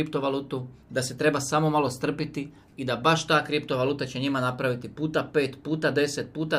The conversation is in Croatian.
kriptovalutu, da se treba samo malo strpiti i da baš ta kriptovaluta će njima napraviti puta 5, puta 10, puta